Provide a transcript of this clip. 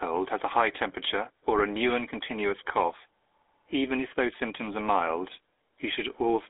household has a high temperature or a new and continuous cough, even if those symptoms are mild, you should all